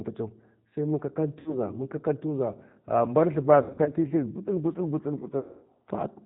mun puc’an mun kakatunza mun kakantuza gha mbar lthi bag hu kakanti lthi gutsil gutsil